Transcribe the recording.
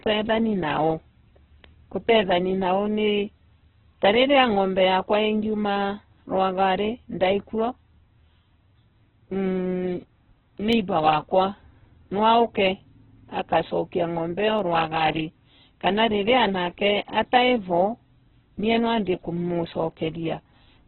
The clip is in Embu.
tutethanie nao gutethania nao ni tariria ngombe yakwa ingiuma rwagari ndaikuo, neighbour wakwa nwauke agacokia ngombe io rwagari Kana anake riria ataivo naniee nwathiie kumusokeria.